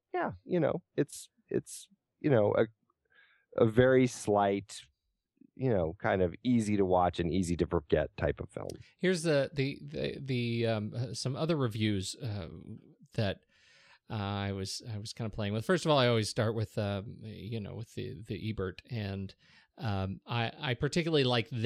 yeah, you know, it's it's you know a a very slight you know kind of easy to watch and easy to forget type of film here's the the the, the um, uh, some other reviews uh, that uh, I was I was kind of playing with. First of all, I always start with um, you know with the the Ebert, and um, I I particularly like